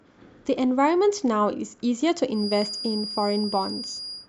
the environment now is easier to invest in foreign bonds